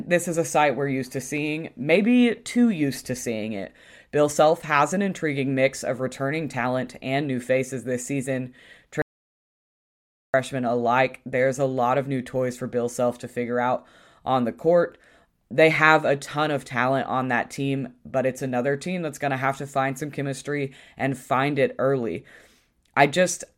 this is a site we're used to seeing, maybe too used to seeing it. Bill Self has an intriguing mix of returning talent and new faces this season. freshmen alike, there's a lot of new toys for Bill Self to figure out on the court. They have a ton of talent on that team, but it's another team that's going to have to find some chemistry and find it early. I just